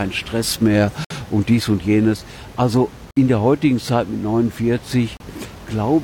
keinen Stress mehr und dies und jenes. Also in der heutigen Zeit mit 49 glaube